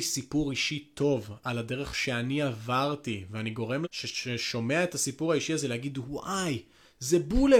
סיפור אישי טוב על הדרך שאני עברתי, ואני גורם ששומע את הסיפור האישי הזה להגיד, וואי, זה בול